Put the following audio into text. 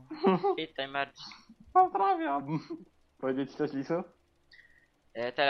Witaj, Marcin. Pozdrawiam. Powiedzieć coś, Lisu? E,